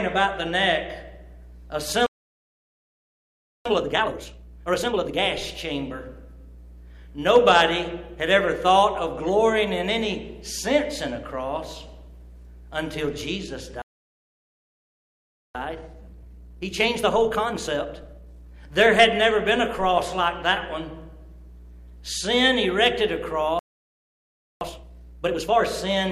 about the neck a symbol of the gallows or a symbol of the gas chamber? Nobody had ever thought of glorying in any sense in a cross until Jesus died. He changed the whole concept. There had never been a cross like that one. Sin erected a cross, but it was for sin